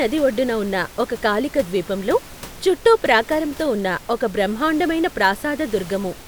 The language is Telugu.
నది ఒడ్డున ఉన్న ఒక కాలిక ద్వీపంలో, చుట్టూ ప్రాకారంతో ఉన్న ఒక బ్రహ్మాండమైన ప్రాసాద దుర్గము.